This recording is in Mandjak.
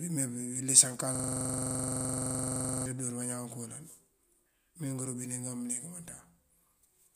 pí me nebulesank kasamas door bañaan koo me ngërobinet ngan mëlik man tañ.